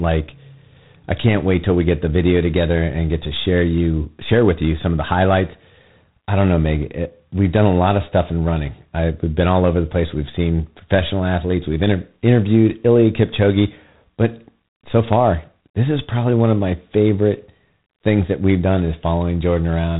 Like, I can't wait till we get the video together and get to share you share with you some of the highlights. I don't know, Meg. It, we've done a lot of stuff in running. I, we've been all over the place. We've seen professional athletes. We've inter- interviewed Eliud Kipchoge, but so far, this is probably one of my favorite things that we've done is following Jordan around